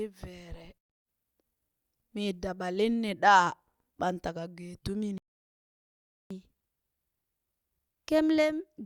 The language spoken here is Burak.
tii veere, mii daɓa linni ɗaa ɓan taka gee tumini. kemlem